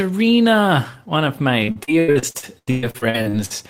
Disasterina, one of my dearest, dear friends.